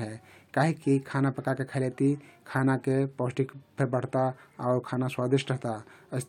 हे कहिकी खाना पकाके खैलेती खानाके पौष्टिक फे बढ्ता आउ खाना स्वादिस्ट रहता ।